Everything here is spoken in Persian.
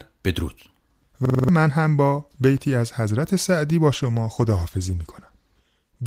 بدرود من هم با بیتی از حضرت سعدی با شما خداحافظی میکنم